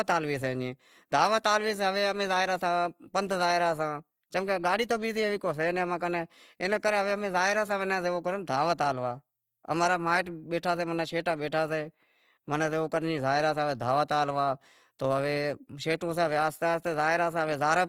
ہالی سیے، دعوت آوی سے تو امیں پندھ زائے رہیا ہتا چمکہ گاڈی تو بیزی تو ہے نہیں امیں کنیں تو امیں زائے رہئا سے زیوو کر دعوت ہالوا۔ امارا مائیٹ بیٹھا سے ماناں شیٹا بیٹھا سے ماناں جیوو کر زائے رہیا ہتا دعوت ہالوا تو ہوے شیٹوں سے آہستے آہستے زائے رہیا ہتا ہوے زائے را